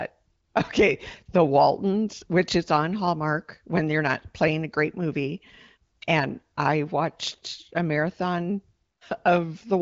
Okay, The Waltons, which is on Hallmark when they're not playing a great movie. And I watched a marathon of The